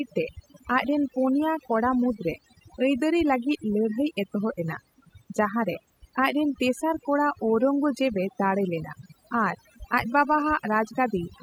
ᱛᱮ ᱟᱡ ᱨᱮᱱ ᱯᱩᱱᱭᱟ ᱠᱚᱲᱟ ᱢᱩᱫᱽᱨᱮ ᱟᱹᱭᱫᱟᱹᱨᱤ ᱞᱟᱹᱜᱤᱫ ᱞᱟᱹᱲᱦᱟᱹᱭ ᱮᱛᱚᱦᱚᱵ ᱮᱱᱟ, ᱡᱟᱸᱦᱟ ᱨᱮ ᱟᱡ ᱨᱮᱱ ᱛᱮᱥᱟᱨ ᱠᱚᱲᱟ ᱳᱣᱨᱚᱝᱜᱚᱡᱮᱵᱼᱮ ᱫᱟᱲᱮ ᱞᱮᱱᱟ ᱟᱨ ᱟᱡ ᱵᱟᱵᱟ ᱟᱜ ᱨᱟᱡᱽᱜᱟᱹᱫᱤᱭ